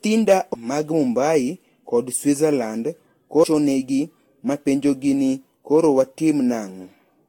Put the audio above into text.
Nyithinda mag Mumbai kod Switzerland koro gochonegi mapenjogi ni koro watim nang`o?